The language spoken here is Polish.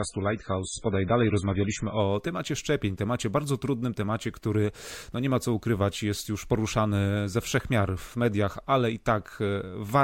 Lighthouse Podaj Dalej rozmawialiśmy o temacie szczepień, temacie bardzo trudnym, temacie, który no nie nie ma co ukrywać, jest już poruszany ze wszechmiar w mediach, ale i tak e,